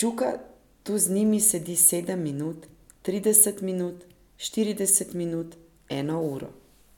Ščuka tu z njimi sedi sedem minut, trideset minut, štirideset minut, eno uro.